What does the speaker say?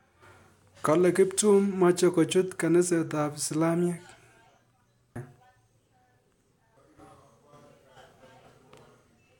Kole kiptum meche kochut kansier ab islamiec.